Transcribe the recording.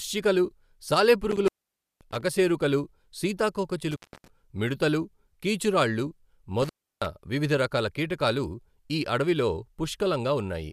వృశ్చికలు, సాలెపురుగులు అకశేరుకలు, సీతాకోకచిలుకలు, మిడుతలు, కీచురాళ్ళు వివిధ రకాల కీటకాలు ఈ అడవిలో పుష్కలంగా ఉన్నాయి.